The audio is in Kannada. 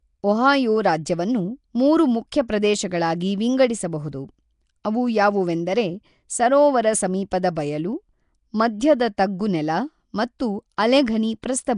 ಒಹಾಯೊ ರಾಜ್ಯವನ್ನು ಮೂರು ಮುಖ್ಯ ಪ್ರದೇಶಗಳಾಗಿ ವಿಂಗಡಿಸಬಹುದು ಅವು ಯಾವುವೆಂದರೆ ಸರೋವರ ಸಮೀಪದ ಬಯಲು, ಮಧ್ಯದ ತಗ್ಗು ನೆಲ ಮತ್ತು, ಅಲೆಘನಿ ಪ್ರಸ್ಥಭೂಮಿ.